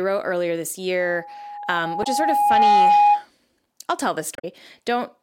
wrote earlier this year, um, which is sort of funny. I'll tell this story. Don't